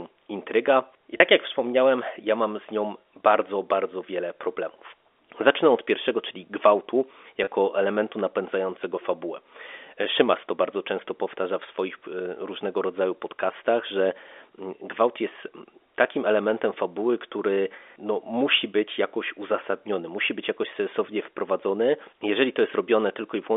intryga, i tak jak wspomniałem, ja mam z nią bardzo, bardzo wiele problemów. Zacznę od pierwszego, czyli gwałtu, jako elementu napędzającego fabułę. E, Szymas to bardzo często powtarza w swoich różnego rodzaju podcastach, że mm, gwałt jest mm, takim elementem fabuły, który no, musi być jakoś uzasadniony, musi być jakoś sensownie wprowadzony. Jeżeli to jest robione tylko i